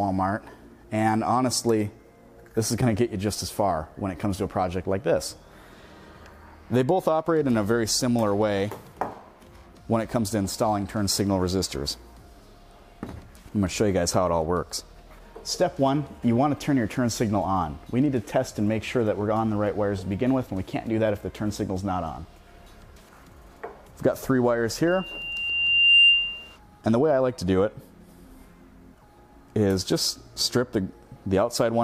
Walmart. And honestly, this is gonna get you just as far when it comes to a project like this. They both operate in a very similar way when it comes to installing turn signal resistors. I'm gonna show you guys how it all works. Step one, you wanna turn your turn signal on. We need to test and make sure that we're on the right wires to begin with, and we can't do that if the turn signal's not on. I've got three wires here. And the way I like to do it is just strip the, the outside one